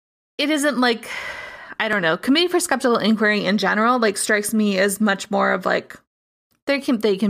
it isn't like I don't know. Committee for Skeptical Inquiry in general like strikes me as much more of like they can they can